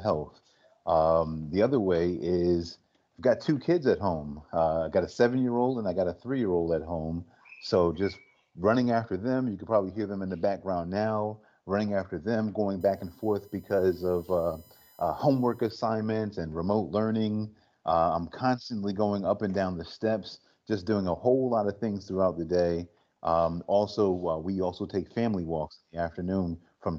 health. Um, the other way is I've got two kids at home. Uh, I got a seven year old and I got a three year old at home. So just running after them, you could probably hear them in the background now, running after them, going back and forth because of uh, uh, homework assignments and remote learning. Uh, I'm constantly going up and down the steps, just doing a whole lot of things throughout the day. Um, also, uh, we also take family walks in the afternoon from